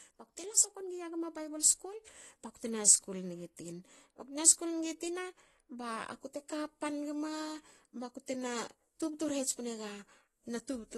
baktna skul ngi tin. baktna skul ngi tina ba a kute kapan gma btna tubtu rhe tspne ga. na tubtu